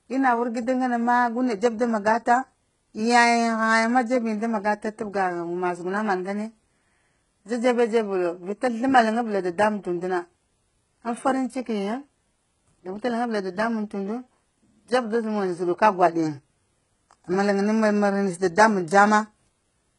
ina wargida ŋgana ma gu neɗ dzeb da magata yayiŋ ŋ ghayiŋ ma dzeb yiŋ da magata tabga wuma zuguna maɗ ŋgane da dzebe dzebəlo vita zləma laŋgabla dadamuŋ t'und na ŋ farin ciki yiŋ da vita laŋgabla dadamuŋ tunda dzeb da mun zuɗuka gwaɗ yiŋ, ma laŋgarib ma marinis dadamuŋ dzama